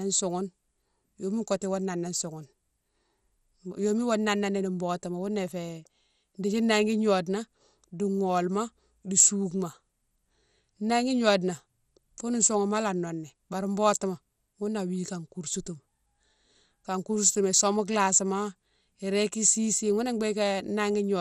soughoune, yoma mo kotini iwa nonéni soughoune, yoma igna nonéni boutouma ghounné fé dékdi nangui gnode na di gholma, di sougouma. Nangui gnode na foune soughouma lé noné bari botouma ghouné awi ka kousoutouma, ka kousoutouma isabe lasima, iréki isi si ghounné bigué nangui gnode